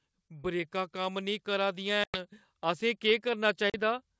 ब्रेकां कम्म नेईं करा दियां असें केह् करना चाहिदा?